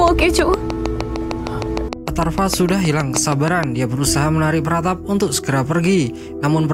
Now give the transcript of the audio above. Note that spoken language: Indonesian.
Oke, cu. Atarva sudah hilang kesabaran, dia berusaha menarik Pratap untuk segera pergi. Namun